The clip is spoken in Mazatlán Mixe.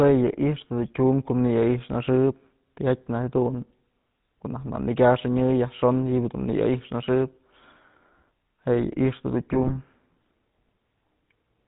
Jue yë i'ixtë dun tyum ko'o nëyai'ixnaxëb tijatyë najk jadun ko'o najk nëkyaxënyë yajxon ji'ib dun nëyai'ixnaxëb je'e yë i'ixtë dun tyumbë.